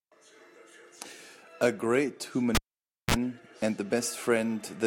A great humanitarian and the best friend the